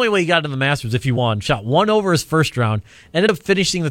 only way he got in the Masters if he won, shot one over his first round, ended up finishing the